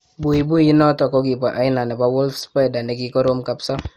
Buibui inotik kokibo aina nebo wolf spider nekikorom kapsa